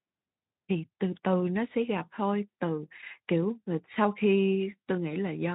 thì từ từ nó sẽ gặp thôi từ kiểu người, sau khi tôi nghĩ là do